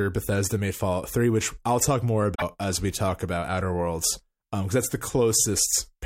Bethesda made Fallout 3, which I'll talk more about as we talk about Outer Worlds, because um, that's the closest